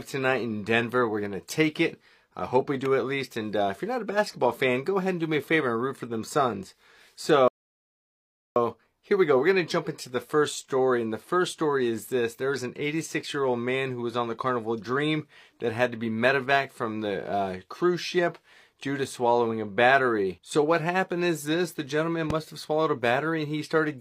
tonight in Denver. We're going to take it. I hope we do at least. And uh, if you're not a basketball fan, go ahead and do me a favor and root for them Suns. So here we go. We're going to jump into the first story. And the first story is this. There is an 86-year-old man who was on the Carnival Dream that had to be medevac from the uh, cruise ship due to swallowing a battery. So what happened is this, the gentleman must have swallowed a battery and he started